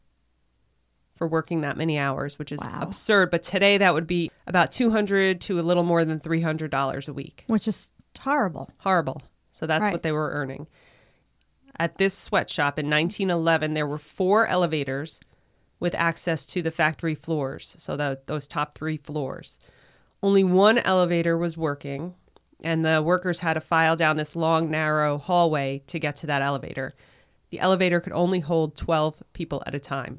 for working that many hours, which is wow. absurd. But today that would be about 200 to a little more than $300 a week, which is horrible. Horrible. So that's right. what they were earning. At this sweatshop in 1911, there were four elevators with access to the factory floors, so the, those top three floors. Only one elevator was working, and the workers had to file down this long, narrow hallway to get to that elevator. The elevator could only hold 12 people at a time.